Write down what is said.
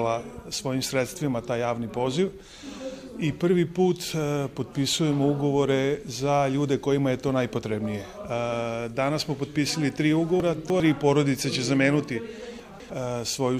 svojim sredstvima taj javni poziv. I prvi put e, potpisujemo ugovore za ljude kojima je to najpotrebnije. E, danas smo potpisali tri ugovora, tri porodice će zamenuti E, svoju